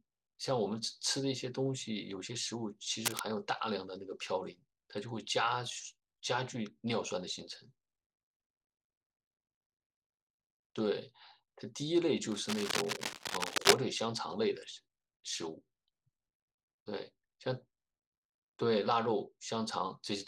像我们吃吃的一些东西，有些食物其实含有大量的那个嘌呤，它就会加加剧尿酸的形成。对，它第一类就是那种呃火腿香肠类的食食物，对，像对腊肉、香肠这些